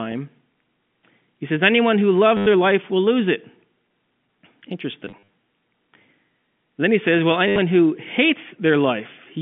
time. He says, Anyone who loves their life will lose it. Interesting. then he says, Well, anyone who hates their life, he